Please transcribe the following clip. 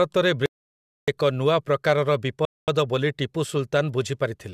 ଭାରତରେ ଏକ ନୂଆ ପ୍ରକାରର ବିପଦ ବୋଲି ଟିପୁ ସୁଲତାନ୍ ବୁଝିପାରିଥିଲେ